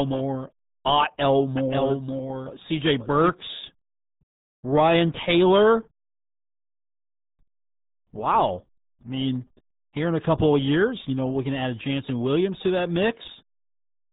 Elmore, Ot Elmore, what, CJ Burks, Ryan Taylor. Wow. I mean, here in a couple of years, you know, we can add a Jannson Williams to that mix.